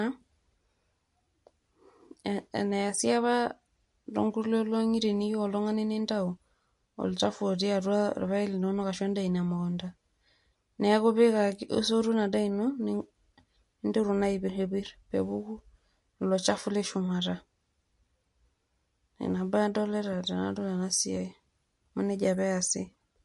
eneasi apa too nkulie olong'i teniyu oltung'ani nintau olchafu otii atua irpaek linonok arashu endaa ino e mukunda. Neeku isotu ina daa ino nintoki naa apiripir pee epuku ilo chafu le shumata. Nena baa adolita tenadol ena siai amu neija apa easi.